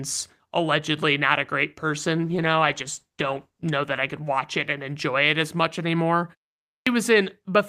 allegedly not a great person. You know, I just don't know that I could watch it and enjoy it as much anymore. was in